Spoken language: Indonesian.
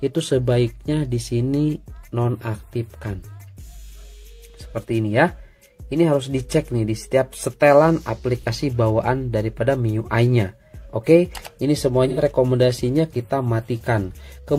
itu sebaiknya di sini nonaktifkan. Seperti ini ya. Ini harus dicek nih di setiap setelan aplikasi bawaan daripada MIUI-nya. Oke, ini semuanya rekomendasinya kita matikan.